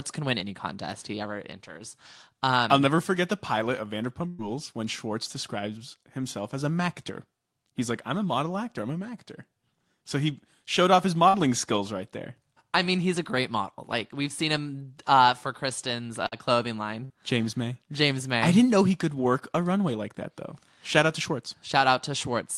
can win any contest he ever enters. Um, I'll never forget the pilot of Vanderpump Rules when Schwartz describes himself as a mactor. He's like, I'm a model actor. I'm a mactor. So he showed off his modeling skills right there. I mean, he's a great model. Like we've seen him uh, for Kristen's uh, clothing line. James Mae. James Mae. I didn't know he could work a runway like that though. Shout out to Schwartz. Shout out to Schwartzy.